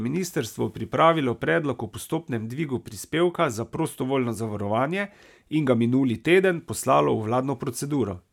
ministrstvo pripravilo predlog o postopnem dvigu prispevka za prostovoljno zavarovanje in ga minuli teden poslalo v vladno proceduro.